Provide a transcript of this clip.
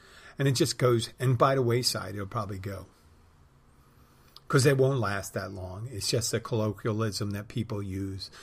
And it just goes, and by the wayside, it'll probably go. Because it won't last that long. It's just a colloquialism that people use,